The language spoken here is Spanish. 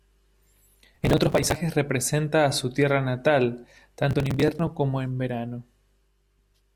En otros paisajes representa a su tierra natal, tanto en invierno como en verano.